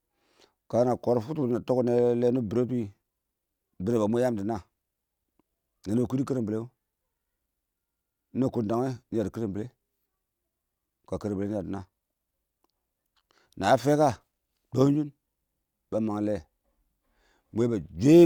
kana kə difʊktʊ bʊttʊ shɪn a tɔb kɔ nana daan lɛ wʊni bɪ birretʊ wɪɪn binən ba mwɔ yaam dɪ naan shɪ naba kwadu karal bɛle wʊ na kʊn dang wɛ nɪ ya dɪ karal bɛtɛ noiya dɪ naa na ya fɛka tɔɔn shɪn mangim lɛ mwɛ ba shwa